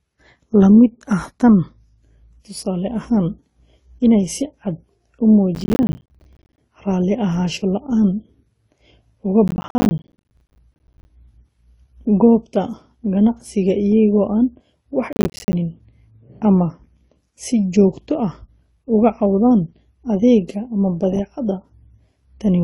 la mid ah tan, tusaale ahaan, inay si cad u muujiyaan raalli ahaansho la’aan, uga baxaan goobta ganacsiga iyaga oo aan wax iibsan, ama si joogto ah uga cawdaan adeegga ama badeecadda, tani